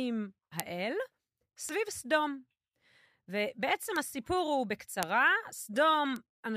עם האל סביב סדום. ובעצם הסיפור הוא בקצרה, סדום,